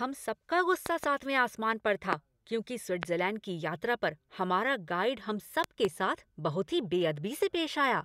हम सब का गुस्सा सातवें आसमान पर था क्योंकि स्विट्जरलैंड की यात्रा पर हमारा गाइड हम सब के साथ बहुत ही बेअदबी से पेश आया।